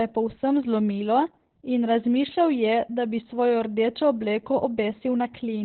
je povsem zlomilo in razmišljal je, da bi svojo rdečo obleko obesil na klin.